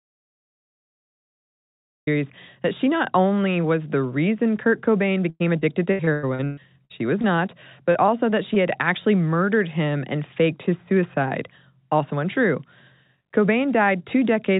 social theories that she not only was the reason Kurt Cobain became addicted to heroin, she was not, but also that she had actually murdered him and faked his suicide, also untrue. Cobain died two decades